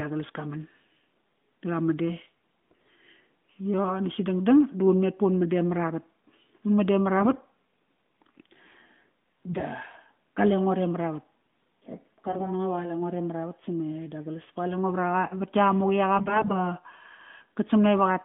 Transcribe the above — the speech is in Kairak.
Douglas kaman, di qaman de. Yo natk si dangdang da un met ba da un man de mara vat. Un man de mara vat da, qale ngo re mara vat. Qa ruqun nango ve qale ngo re mara vat same Douglas. Ba qale ngo varaqa, vat iak ama quiqa ba, ba qat samna iva